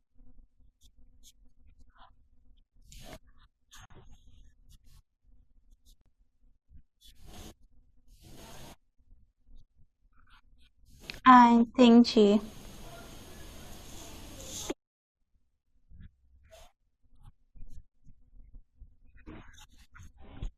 Ah, entendi.